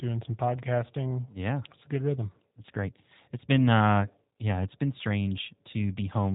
doing some podcasting. Yeah. It's a good rhythm. It's great. It's been uh yeah, it's been strange to be home